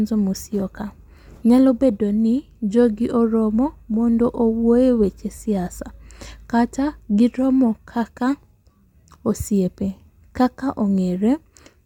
Musyoka, nyalo bedoni jogi oromo mondo owuo e weche siasa kata giromo kaka osiepe, kaka ong'ere,